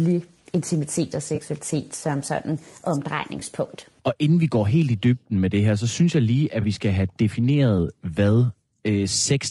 intimitet og seksualitet som sådan omdrejningspunkt. Og inden vi går helt i dybden med det her, så synes jeg lige, at vi skal have defineret, hvad øh,